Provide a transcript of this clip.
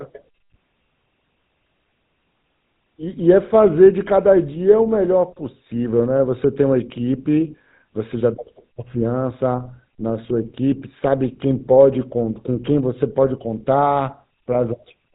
E, e é fazer de cada dia o melhor possível, né? Você tem uma equipe, você já tem confiança na sua equipe, sabe quem pode, con- com, quem você pode contar para as atividades